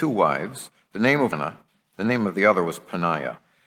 wives. The name of Hannah, the name of the other was Peninnah.